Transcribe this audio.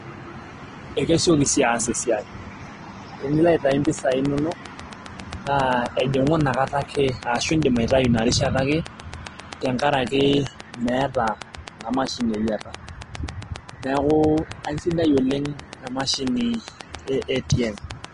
kesieki sii aas esiai tenilo aitau mpisai inonok ejingu inakata ake ashuindik aitau inarishata wke tenkaraki meeta eyiata neaku kesidai oleng emashini e atm